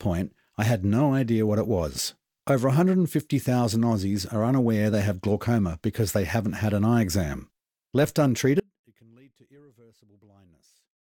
point, I had no idea what it was. Over 150,000 Aussies are unaware they have glaucoma because they haven't had an eye exam. Left untreated,